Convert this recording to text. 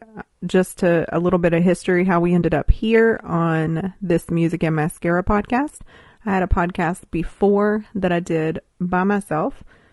just to a little bit of history how we ended up here on this Music and Mascara podcast. I had a podcast before that I did by myself